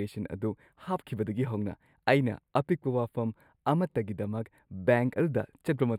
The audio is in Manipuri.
ꯑꯗꯨ ꯍꯥꯞꯈꯤꯕꯗꯒꯤ ꯍꯧꯅ, ꯑꯩꯅ ꯑꯄꯤꯛꯄ ꯋꯥꯐꯝ ꯑꯃꯠꯇꯒꯤꯗꯃꯛ ꯕꯦꯡ꯭ꯛ ꯑꯗꯨꯗ ꯆꯠꯄ